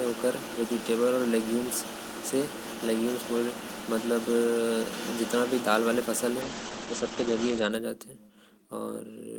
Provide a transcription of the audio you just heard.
अपन दाल वाला फसल से अउ सब्जी मन से। इजिप्ट मन के अगर बात करब तो हमन ला पता चलेल। फूल मेडामेस चावल अउ पास्ता ओमन के प्रमुख खाना हवे।